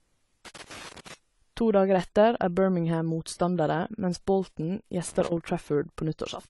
To dager etter er Birmingham motstandere, mens Bolton gjester Old Trafford på nyttårsaften.